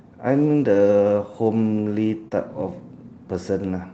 I'm the homely type of person lah